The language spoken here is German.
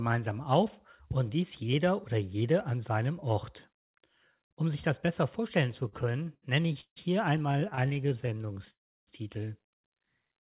gemeinsam auf und dies jeder oder jede an seinem Ort. Um sich das besser vorstellen zu können, nenne ich hier einmal einige Sendungstitel.